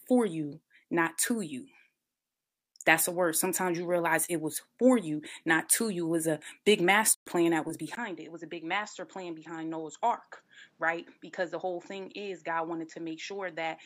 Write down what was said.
for you, not to you. That's a word. Sometimes you realize it was for you, not to you. It was a big master plan that was behind it. It was a big master plan behind Noah's Ark, right? Because the whole thing is God wanted to make sure that